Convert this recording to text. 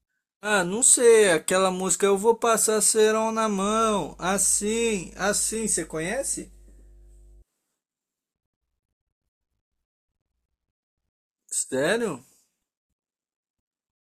Ah, não sei, aquela música Eu Vou Passar cerol na Mão, assim, assim, você conhece? Sério?